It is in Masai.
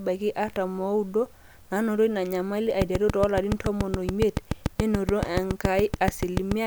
nebaiki artam ooudo naanoto ina nyamali aiteru toolarin tomon oimiet nenoto enkai asilimia